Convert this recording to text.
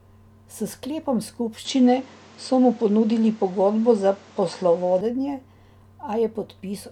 S sklepom skupščine so mu ponudili pogodbo za poslovodenje, a je podpis